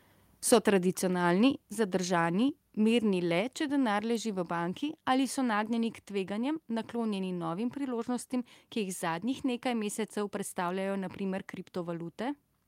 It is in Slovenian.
So tradicionalni, zadržani, mirni le, če denar leži v banki, ali so nagnjeni k tveganjem, naklonjeni novim priložnostim, ki jih zadnjih nekaj mesecev predstavljajo na primer kriptovalute?